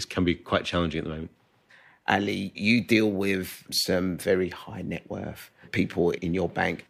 can be quite challenging at the moment. Ali, you deal with some very high net worth people in your bank.